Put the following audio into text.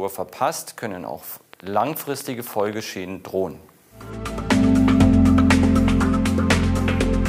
verpasst, können auch langfristige Folgeschäden drohen.